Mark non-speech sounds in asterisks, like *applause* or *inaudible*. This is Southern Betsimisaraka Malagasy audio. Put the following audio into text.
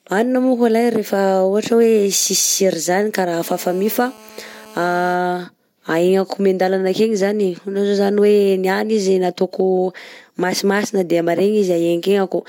Hanina moko alay rehefa ohatra hoe tsisy sira zany kara afahafa mi fa *hesitation* ahegnako miandalana akegny zany ohatra zao zany niany izy nataoko masimasina, de amaregna izy ahenkegnako,